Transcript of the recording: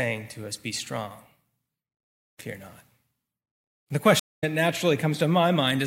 saying to us, Be strong, fear not. The question that naturally comes to my mind